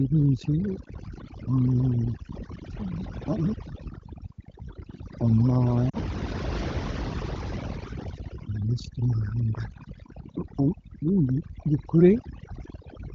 bingi omu- omu- omu- nyamba okite omu rujungu bikure,